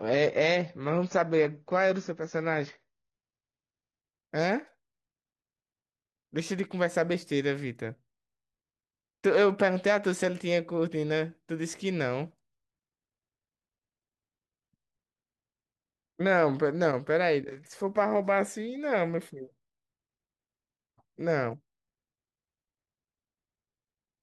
É, é, mas vamos saber qual era o seu personagem. Hã? Deixa de conversar besteira, Vitor. Tu- Eu perguntei a tu se ele tinha cortina. Tu disse que não. Não, pe- não, peraí. Se for pra roubar assim, não, meu filho. Não.